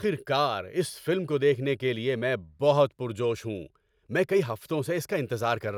کار اس فلم کو دیکھنے کے لیے میں بہت پرجوش ہوں! میں کئی ہفتوں سے اس کا انتظار کر